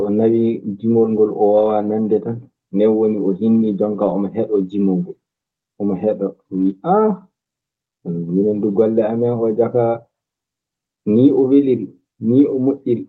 hedde sirri yimɓe fuu; waajibi so wanaa ngaɗaa dabere nanndinkinoɗaaɓe. Ndenno so mi kaa mi waɗaama gooto e tewtooɓe sirri fedde warooɓe hoore. Min e hooram so wanaa mi waɗa hooram hono mi baroowo hoore nii